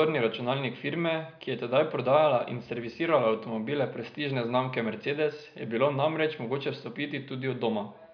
računalnik firme, ki je tedaj prodajala in servisirala avtomobile prestižne znamke mercedes, je bilo namreč mogoče vstopiti tudi od doma.